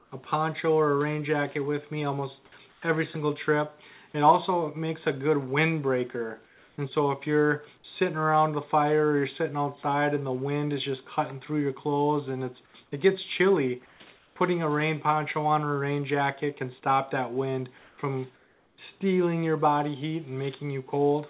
a poncho or a rain jacket with me almost every single trip. It also makes a good windbreaker. And so if you're sitting around the fire or you're sitting outside and the wind is just cutting through your clothes and it's it gets chilly, putting a rain poncho on or a rain jacket can stop that wind from stealing your body heat and making you cold.